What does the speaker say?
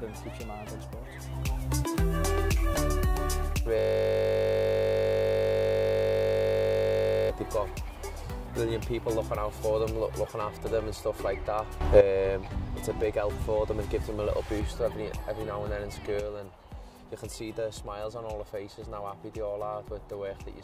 and keeps your mind in sports. Really that they've got brilliant people looking out for them, look, looking after them and stuff like that. Um, it's a big help for them and gives them a little boost every, every now and then in school and you can see the smiles on all the faces now, how happy they all are with the work that you